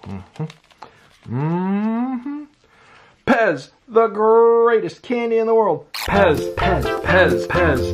Mm-hmm. Mm-hmm. Pez, the greatest candy in the world. Pez, Pez, Pez, Pez,